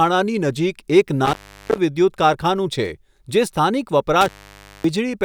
થાણાની નજીક એક જળવિદ્યુત કારખાનું છે, જે સ્થાનિક વપરાશ વીજળી